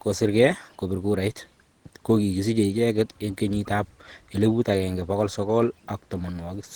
kosergei kobiir kuura, ko kigisiche icheeget eng' kenyiit 1990